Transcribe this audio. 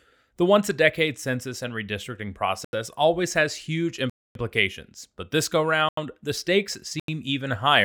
The once a decade census and redistricting process always has huge implications, but this go round, the stakes seem even higher